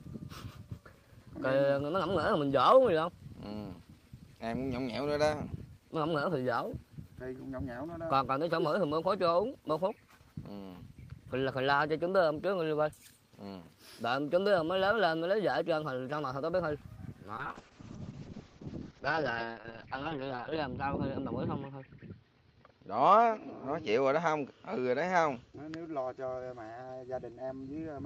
Kì, nó ngẫm ngỡ là mình dở gì không ừ. em cũng nhõng nhẽo nữa đó nó ngẫm ngỡ thì dở thì cũng nhõng nhẽo nữa đó còn còn cái chỗ mũi thì mới khó cho uống bơ phút ừ. Còn là còn lo cho chúng tôi hôm trước luôn coi. Ừ. Đợi chúng tôi mới lớn lên mới lấy vợ cho ờ, ăn hình trong mặt thôi tôi biết thôi. Đó. Đó là ăn nói vậy là làm sao thôi, em đồng ý không thôi. Đó, nó chịu rồi đó không? Ừ rồi đấy không? Nếu lo cho mẹ gia đình em với